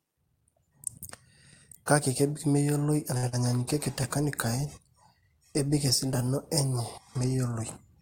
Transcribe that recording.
kake, kebik meyioloi enaitanyaanyukieki tecarnitine, ebik esidano enye meyioloi